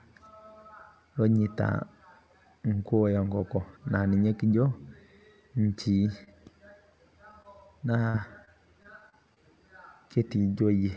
logiraa anyaa nchii nkerai enkoko naa